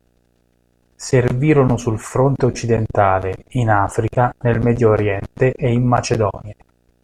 Servirono sul fronte occidentale, in Africa, nel Medio Oriente e in Macedonia.